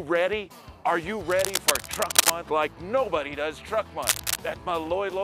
ready? Are you ready for Truck Month like nobody does Truck Month at Melloy